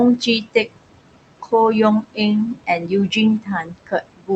Oon Jin Teik Chor Yeok Eng and Eugene Tan Kheng Boon